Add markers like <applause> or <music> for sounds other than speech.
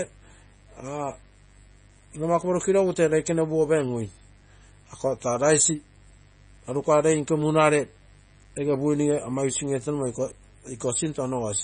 <hesitation> nomaku porukiro egu tee loikene upugu opemgui ako taa rice arukaremke munare ege buinige ama using ee togimoi iko, iko sinto onogosi